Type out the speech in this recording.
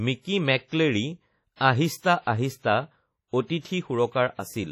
"Mickey McCleary ""Ahista Ahista"" অতিথি সুৰকাৰ আছিল৷"